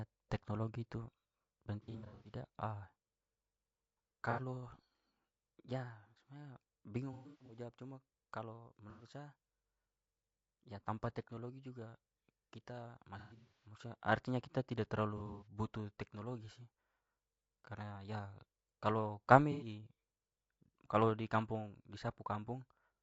teknologi itu penting atau tidak kalau sebenarnya bingung juga mau jawab cuma kalau menurut sa ya tanpa teknologi juga kita masih hidup maksudnya artinya kita tidak terlalu butuh teknologi sih karena ya kalau kami di kalau di kampung di sa pu kampung